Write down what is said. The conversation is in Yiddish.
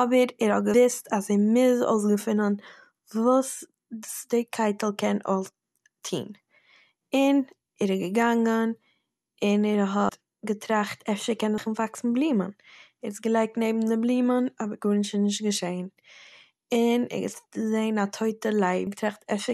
אבער ער האט געוואוסט אז ער מוז אויסגעפינען וואס די קייטל קען אויפטוהן. און ער איז געגאנגען און ער האט געטראכט, אפשר קען מאכן וואקסן בלומען? ער האט עס געלייגט נעבן די בלומען - אבער גארנישט איז נישט געשען. און ער האט געזעהן א טויטע לייב האט געטראכט, אפשר